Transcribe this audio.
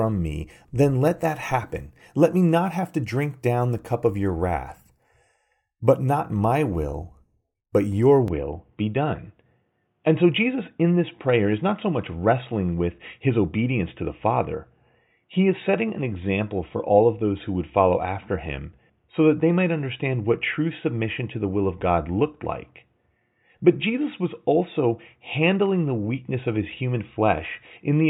from me, then let that happen. Let me not have to drink down the cup of your wrath. But not my will, but your will be done. And so Jesus in this prayer is not so much wrestling with his obedience to the Father. He is setting an example for all of those who would follow after him so that they might understand what true submission to the will of God looked like. But Jesus was also handling the weakness of his human flesh in the